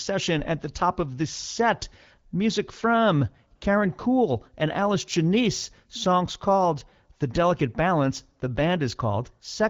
Session. At the top of this set, music from Karen Cool and Alice Janice. Songs called The Delicate Balance. The band is called